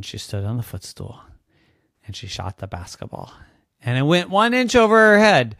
she stood on the footstool and she shot the basketball. And it went one inch over her head